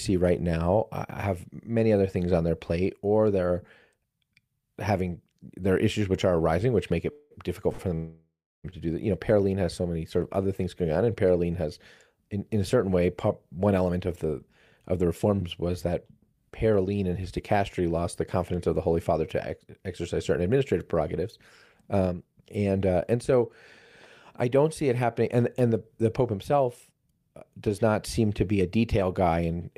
See right now uh, have many other things on their plate, or they're having their issues which are arising, which make it difficult for them to do that. You know, Parolin has so many sort of other things going on, and Parolin has, in, in a certain way, one element of the of the reforms was that Parolin and his dicastery lost the confidence of the Holy Father to ex- exercise certain administrative prerogatives, um, and uh, and so I don't see it happening. And and the the Pope himself uh, does not seem to be a detail guy in